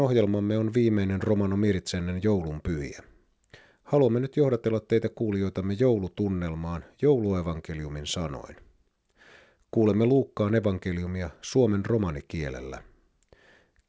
ohjelmamme on viimeinen Romano Mirtsennen joulunpyhiä. Haluamme nyt johdatella teitä kuulijoitamme joulutunnelmaan jouluevankeliumin sanoin. Kuulemme Luukkaan evankeliumia suomen romanikielellä.